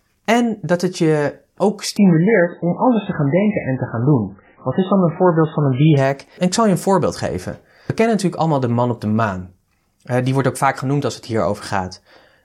en dat het je ook stimuleert om anders te gaan denken en te gaan doen. Wat is dan een voorbeeld van een b-hack? En ik zal je een voorbeeld geven. We kennen natuurlijk allemaal de man op de maan. Eh, die wordt ook vaak genoemd als het hierover gaat.